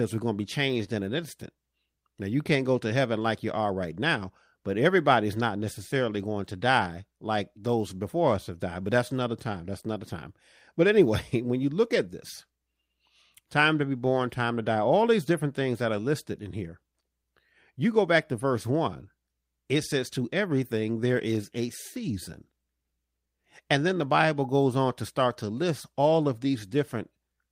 says we're going to be changed in an instant. Now, you can't go to heaven like you are right now, but everybody's not necessarily going to die like those before us have died. But that's another time. That's another time. But anyway, when you look at this, time to be born, time to die, all these different things that are listed in here, you go back to verse one, it says, To everything there is a season. And then the Bible goes on to start to list all of these different